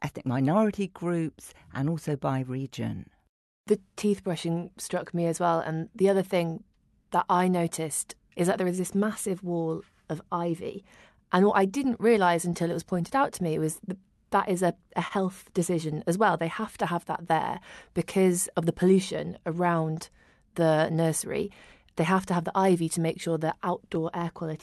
ethnic minority groups and also by region. The teeth brushing struck me as well. And the other thing that I noticed is that there is this massive wall of ivy. And what I didn't realise until it was pointed out to me was the that is a, a health decision as well. They have to have that there because of the pollution around the nursery. They have to have the ivy to make sure the outdoor air quality